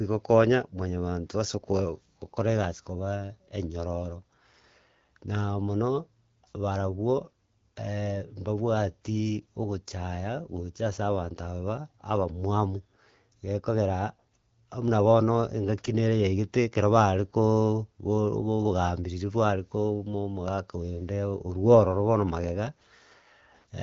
bigokonya mwanyabanto ase okoo gokora egasi koba enyororo, naa mono, barabwo, mbabwati ogochaya gocha ase abanto aba abamwamu, igekogera, muna bono engaki nere yaigete ekero bare koooogoo obogambi riri rware kooouma omogaka oyo onde orua ororo bono magega,